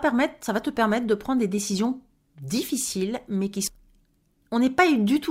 permettre, ça va te permettre de prendre des décisions difficiles mais qui sont on n'est pas du tout